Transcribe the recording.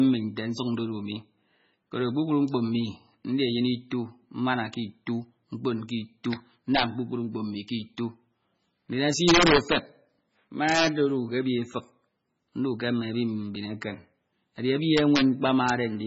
mmi nte nsu ndodu mi koro kpukpru mkpo mmi. ndi eyin itu. mmana ke itu. mkpom k'itu. nnam kpukpru mkpo mmi kitu. ndim eside oro efep. medodu ke ebi efik. ndu ke ebi mbin eken edi ebi enwen mkpanade